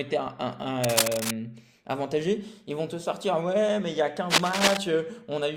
été un- un- un, euh, avantagés, ils vont te sortir ouais mais il y a 15 matchs, euh, on a eu